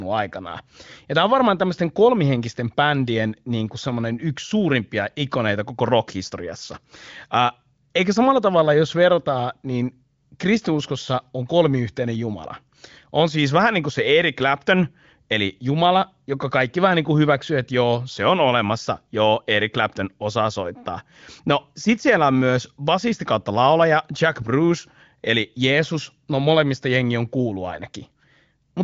aikanaan. Ja tämä on varmaan tämmöisten kolmihenkisten bändien niin kuin semmoinen yksi suurimpia ikoneita koko rock-historiassa. Ää, eikä samalla tavalla, jos vertaa, niin kristinuskossa on kolmiyhteinen Jumala. On siis vähän niin kuin se Eric Clapton – Eli Jumala, joka kaikki vähän niin kuin hyväksyy, että joo, se on olemassa, joo, Eric Clapton osaa soittaa. No, sit siellä on myös basisti kautta laulaja Jack Bruce, eli Jeesus, no molemmista jengi on kuulu ainakin. Mutta